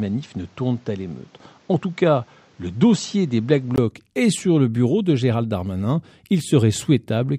manifs ne tournent à l'émeute. En tout cas, le dossier des Black Blocs est sur le bureau de Gérald Darmanin. Il serait souhaitable